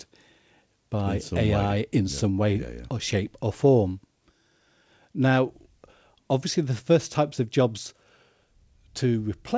by in AI way. in yeah. some way yeah, yeah. or shape or form. Now, obviously the first types of jobs to